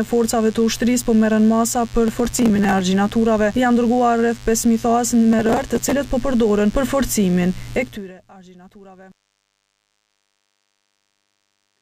e forcave të ushtris po meren masa për forcimin e arginaturave, janë dërguar rreth 5.000 thoas në merër të cilët po përdoren për forcimin e këtyre arginaturave.